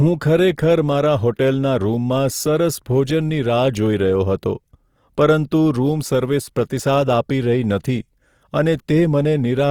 હું ખરેખર મારા હોટલના રૂમમાં સરસ ભોજનની રાહ જોઈ રહ્યો હતો, પરંતુ રૂમ સર્વિસ પ્રતિસાદ આપી રહી નથી અને તે મને નિરાશ